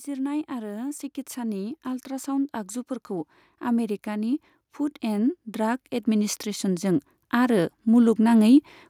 नायबिजिरनाय आरो चिकित्सानि आल्ट्रासाउन्ड आगजुफोरखौ आमेरिकानि फुड एन्ड ड्राग एडमिनिस्ट्रेशनजों आरो मुलुग नाङै